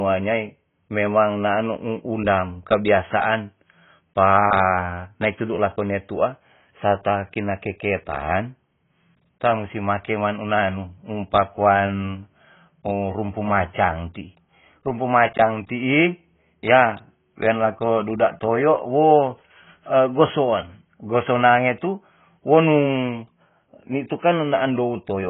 nyai memang naanu u undang kebiasaan pa nae tudu la ko ni tu'a sata kina keketan kita musi makenam unna nu um pakuan u rumpu macam ti rumpu macam ti'i ya wean lako duda toyo wo e goson goson nange tu won nu ni tu kan nenaan dou toyo